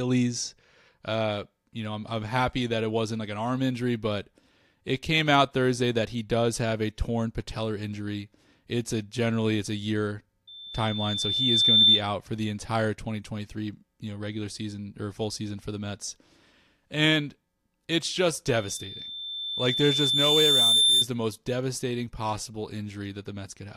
Achilles. Uh, you know, I'm, I'm happy that it wasn't like an arm injury, but it came out Thursday that he does have a torn patellar injury. It's a generally it's a year timeline, so he is going to be out for the entire 2023 you know regular season or full season for the Mets, and it's just devastating. Like there's just no way around it. it is the most devastating possible injury that the Mets could